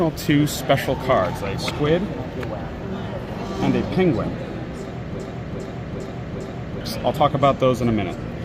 two special cards, a squid and a penguin. effects, I'll talk about those in a minute.